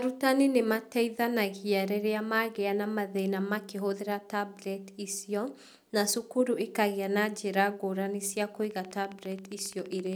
Arutani nĩ maateithanagia rĩrĩa magĩa na mathĩna makĩhũthĩra tablet icio, na cukuru ikagĩa na njĩra ngũrani cia kũiga tablet icio irĩ